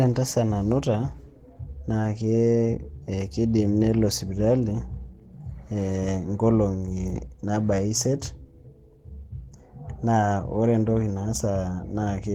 entasat nanuta naakee ekeidim nelo sipitali eeh inkolong'i naabaya isiet naa ore entoki naasaa nakee